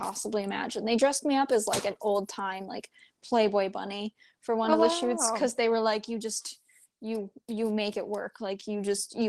possibly imagine. They dressed me up as like an old time like Playboy Bunny for one oh, of the oh, shoots because they were like, you just you you make it work like you just you